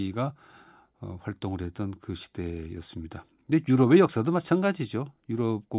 어, 활동을 했던 그 시대였습니다. 근데 유럽의 역사도 마찬가지죠. 유럽